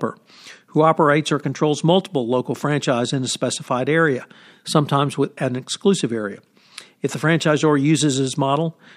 who operates or controls multiple local franchise in a specified area, sometimes with an exclusive area. If the franchisor uses this model,